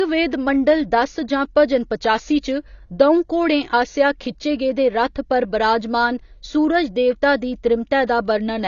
ऋगवेद मंडल दस जां भजन पचासी च, द'ऊं घोड़ें आसेआ खिच्चे गेदे रथ पर बराजमान सूरज देवता दी त्रीमतै दा बर्णन